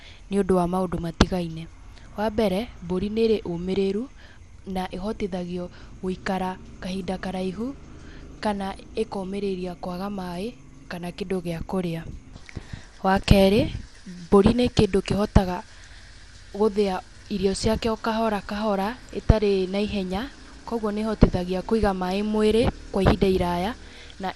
nĩũndũ wa mũndũ matigaine, wa mbere mbũri nĩrĩ ũmĩrĩru, na ĩhotithagio gũikara kahinda karaihu kana ĩkomĩrĩria kwaga maĩ, kana kĩndũ gĩa kũrĩa. Wa kerĩ, mbũri nĩ kĩndũ kĩhotaga gũthĩa irio ciakĩo kahora kahora ĩtarĩ na ihenya, koguo nĩ ĩhotithagia kũiga maĩ mwĩrĩ kwa ihinda iraya, na